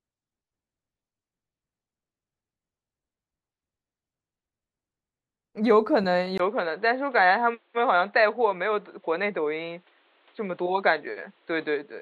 有可能，有可能，但是我感觉他们好像带货没有国内抖音这么多，感觉，对对对，